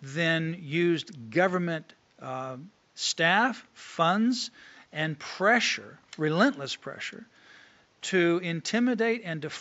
then used government uh, staff, funds, and pressure, relentless pressure, to intimidate and to